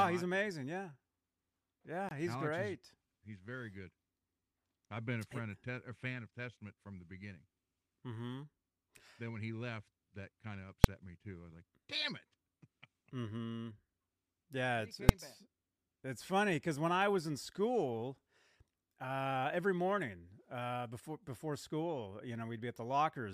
he's amazing. Yeah, yeah, he's Alex great. Is, he's very good. I've been a friend, of te- a fan of Testament from the beginning. Mm-hmm. Then when he left, that kind of upset me too. I was like, "Damn it!" mm-hmm. Yeah, it's it's it's funny because when I was in school, uh, every morning uh, before before school, you know, we'd be at the lockers,